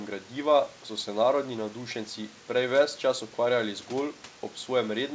gradiva so se narodni navdušenci prej ves čas ukvarjali zgolj ob svojem